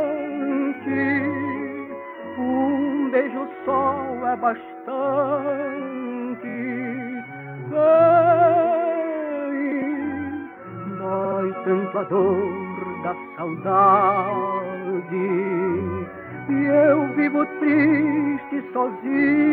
Um beijo só é bastante. dor da saudade. E eu vivo triste,